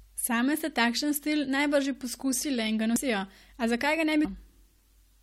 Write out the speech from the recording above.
Same ste takšen stil najbrž že poskusile in ga rekreacijo, a zakaj ga ne